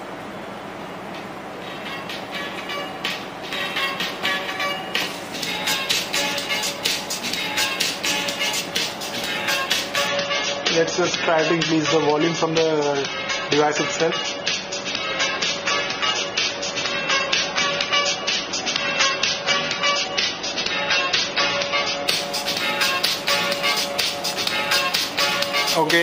let's just try to increase the volume from the device itself okay